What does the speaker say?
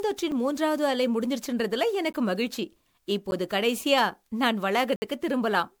பெருந்தொற்றின் மூன்றாவது அலை முடிஞ்சுருச்சுன்றதுல எனக்கு மகிழ்ச்சி. இப்போது, கடைசியா நான் வளாகத்துக்குத் திரும்பலாம்.